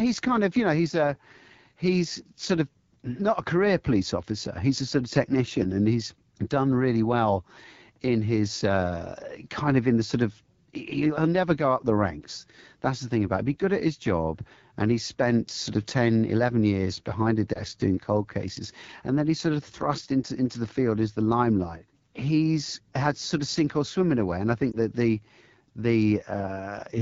he's kind of, you know, he's a, he's sort of not a career police officer. He's a sort of technician, and he's done really well in his uh, kind of in the sort of he'll never go up the ranks. That's the thing about it. Be good at his job. And he spent sort of 10, 11 years behind a desk doing cold cases. And then he sort of thrust into, into the field, is the limelight. He's had sort of sink or swim in a way. And I think that the, the uh,